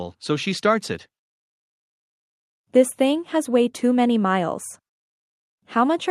so she starts it. This thing has way too many miles. How much are